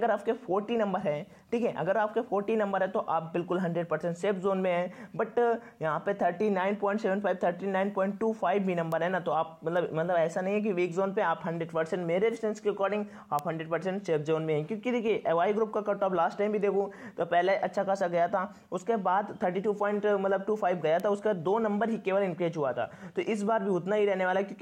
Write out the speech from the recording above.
अगर आपके forty number हैं ठीक है अगर आपके फोर्टी नंबर है तो आप बिल्कुल हंड्रेड परसेंट सेफ जोन में हैं बट यहाँ पे thirty nine point seven five thirty nine point two five भी नंबर है ना तो आप मतलब मतलब ऐसा नहीं है कि वीक जोन पे आप हंड्रेड परसेंट मेरे रिस्टेंस के अकॉर्डिंग आप हंड्रेड परसेंट सेफ जोन में हैं क्योंकि देखिए वाई ग्रुप का कट ऑफ लास्ट टाइम भी देखूँ तो पहले अच्छा खासा गया था उसके बाद थर्टी टू पॉइंट मतलब टू फाइव गया था उसका दो नंबर ही केवल इंक्रीज हुआ था तो इस बार भी उतना ही रहने वाला है क्योंकि